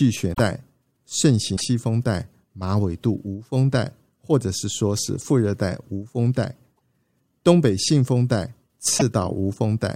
旋带、盛行西风带、马尾度无风带，或者是说是副热带无风带、东北信风带、赤道无风带、